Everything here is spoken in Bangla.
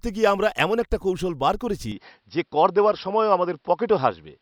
গিয়ে আমরা এমন একটা কৌশল বের করেছি যে কর দেওয়ার সময়ও আমাদের পকেটও হাসবে!